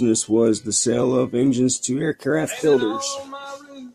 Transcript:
business was the sale of engines to aircraft builders.